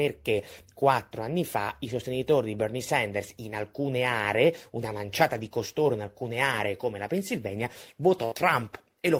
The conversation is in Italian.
perché quattro anni fa i sostenitori di Bernie Sanders in alcune aree una manciata di costoro in alcune aree come la Pennsylvania, votò Trump e lo